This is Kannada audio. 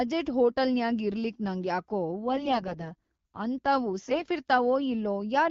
ಬಜೆಟ್ ಹೋಟೆಲ್‌ನ್ಯಾಗ್ ಇರ್ಲಿಕ್ ನಂಗ್ಯಾಕೊ ವಲ್ಲ್ಯಾಗಾದ, ಅಂತಾವು ಸೇಫಿರ್ತಾವೊ ಇಲ್ಲೊ